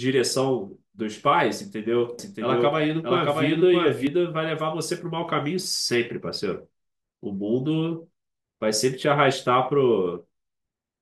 direção dos pais, entendeu? Ela acaba indo com a vida e a vida vai levar você para o mau caminho sempre, parceiro. O mundo vai sempre te arrastar pro,